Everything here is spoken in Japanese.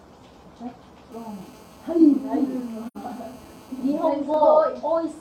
はい、日本語おいし